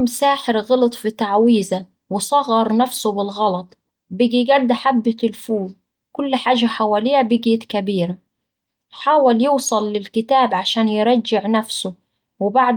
ساحر غلط في تعويذة وصغر نفسه بالغلط، بقي قد حبة الفول كل حاجة حواليه بقيت كبيرة. حاول يوصل للكتاب عشان يرجع نفسه وبعد